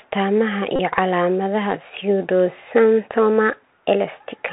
astamaha iyo calaamadaha Pseudoxanthoma elasticum?